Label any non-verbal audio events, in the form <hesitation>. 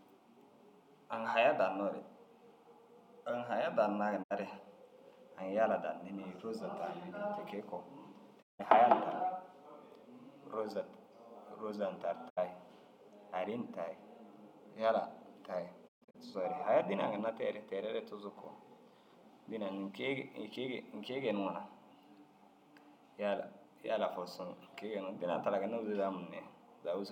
aŋ haya dannoore aŋ haya ginna re aŋ yala danni ni rôza danni ni ti kee koo te mire <noise> haya dan. Rôza <hesitation> rôza taar tayi ariin tayi yala tayi te tigisoore haya dîne ŋa ginna teere. Teere raa tuzug koo, dînaa înni keege înni keege înni keegeenimoo na yala, yala fusuŋ înni keege nuŋoo na dînaa taara ginna ôruzaa munumee. Zaga